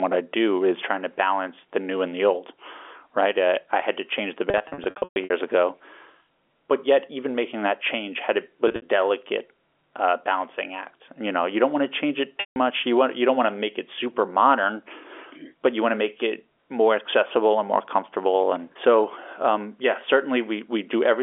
what I do is trying to balance the new and the old, right? Uh, I had to change the bathrooms a couple years ago, but yet even making that change had it was a delicate uh, balancing act. You know, you don't want to change it much. You want you don't want to make it super modern, but you want to make it more accessible and more comfortable. And so, um, yeah, certainly we, we do